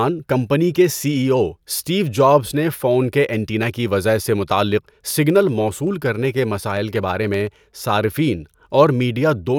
company کے C E O Steve Jobs نے phone کے اینٹینا کی وضع سے متعلق سگنل موصول کرنے کے مسائل کے بارے میں صارفین اور میڈیا دونوں